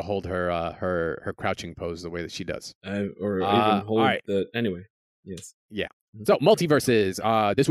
hold her uh, her her crouching pose the way that she does, uh, or uh, even hold right. the anyway. Yes. Yeah. Mm-hmm. So MultiVersus uh, this